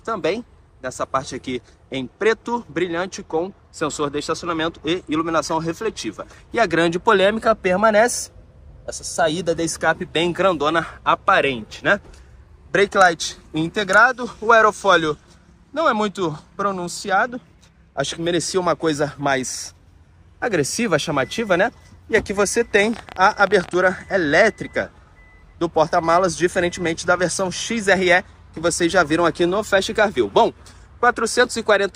também, nessa parte aqui em preto brilhante com sensor de estacionamento e iluminação refletiva. E a grande polêmica permanece essa saída de escape bem grandona aparente, né? Brake light integrado, o aerofólio não é muito pronunciado, acho que merecia uma coisa mais agressiva, chamativa, né? E aqui você tem a abertura elétrica do porta-malas, diferentemente da versão XRE que vocês já viram aqui no Fast View. Bom, 440